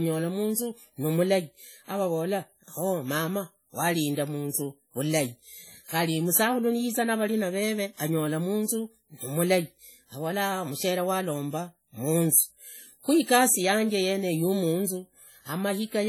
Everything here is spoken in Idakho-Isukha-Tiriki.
nimulai avavola mama walinda munzu vulai khari musakhulu niiza navalina reve vanyola munzu nimulai, vavola mushere walomba munzu. Khu igasi yanje yeneyo yumunzu, hamaiga